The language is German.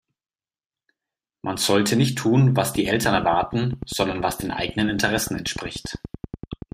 Man sollte nicht tun, was die Eltern erwarten, sondern was den eigenen Interessen entspricht.